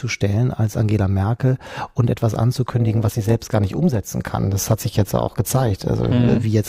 hinzustellen als Angela Merkel und etwas anzukündigen, was sie selbst gar nicht umsetzen kann, das hat sich jetzt auch gezeigt. Also mhm. Äh, wie jetzt